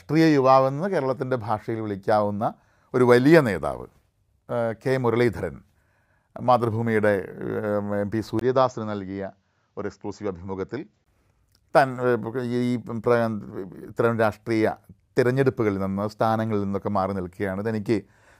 രാഷ്ട്രീയ യുവാവെന്ന് കേരളത്തിൻ്റെ ഭാഷയിൽ വിളിക്കാവുന്ന ഒരു വലിയ നേതാവ് കെ മുരളീധരൻ മാതൃഭൂമിയുടെ എം പി സൂര്യദാസിന് നൽകിയ ഒരു എക്സ്ക്ലൂസീവ് അഭിമുഖത്തിൽ തൻ ഈ ഇത്തരം രാഷ്ട്രീയ തിരഞ്ഞെടുപ്പുകളിൽ നിന്ന് സ്ഥാനങ്ങളിൽ നിന്നൊക്കെ മാറി നിൽക്കുകയാണ് ഇതെനിക്ക്